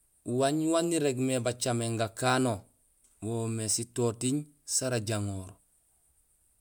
Waañ waan irégmé gacaméén gakano wo woomé sitoting sara jaŋoor